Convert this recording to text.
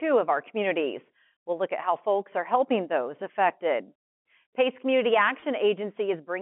two of our communities. We'll look at how folks are helping those affected. Pace Community Action Agency is bringing